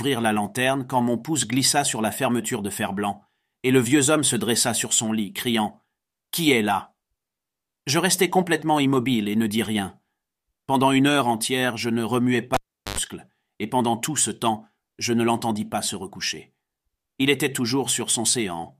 d'ouvrir la lanterne quand mon pouce glissa sur la fermeture de fer-blanc, et le vieux homme se dressa sur son lit, criant Qui est là Je restai complètement immobile et ne dis rien. Pendant une heure entière, je ne remuais pas muscle, et pendant tout ce temps, je ne l'entendis pas se recoucher. Il était toujours sur son séant,